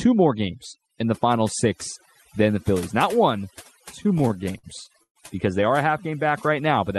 two more games in the final six than the Phillies. Not one, two more games because they are a half game back right now, but